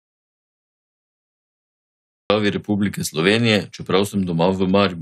državi Republike Slovenije, čeprav sem doma v